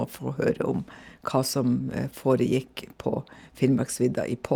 Og få høre om hva som foregikk på Finnmarksvidda i